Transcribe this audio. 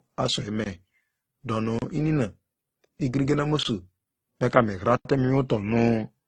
aswey me do nu inina igiririgena oso meka mi irate muto nu